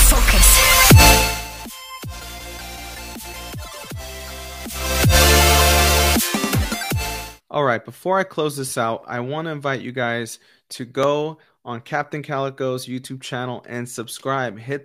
right, before I close this out, I want to invite you guys to go on Captain Calico's YouTube channel and subscribe. Hit